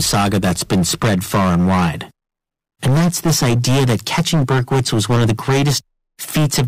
saga that's been spread far and wide. And that's this idea that catching Berkowitz was one of the greatest feats of